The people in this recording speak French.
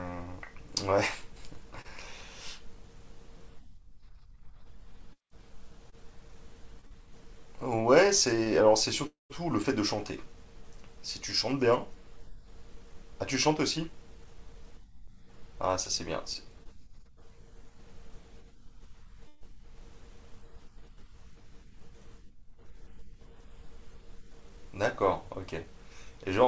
ouais. Ouais, c'est, alors c'est surtout le fait de chanter. Si tu chantes bien. Ah, tu chantes aussi? Ah, ça c'est bien. c'est- D'accord, ok. Et genre,